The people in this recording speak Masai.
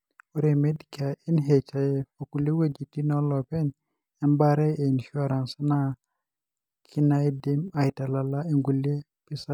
ore"medicare, NHIF," okulie weujitin olopeny embare e insurance na kinadim atalak ingulie pisai.